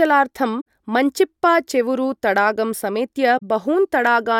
पेयजलार्थं मञ्चिप्पाचेरुवु तडागं समेत्य बहून् तडागान्